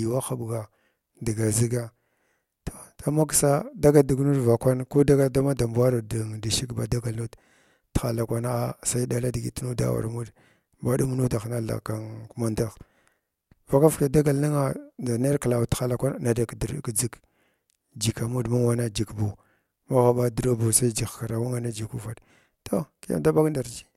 yuwa huɓga dga ʒiga toh damaksa dagat dig nud vakwan ko dagat dama damboa rod di dshg ba dagal nud tihala kwana sai ɗala digita nuda awara mud baɗum mudah nalnug kmadithagh vaka vaki dagal ningha ndʒa ner klawa tihala kwan nada kdr dʒik, jika anuda wana jik buwa, maghɓa drop buw sai jik hkrɗa muwan jik ufaɗa, tog kiyam da ɓaga ndarhi